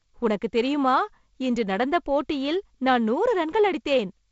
உனக்குத் தெரியுமா இன்று நடந்த போட்டியில் நான் நூறு ரன்கள் அடித்தேன்.